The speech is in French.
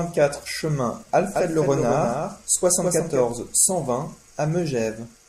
vingt-quatre chemin Alfred Le Renard, soixante-quatorze, cent vingt à Megève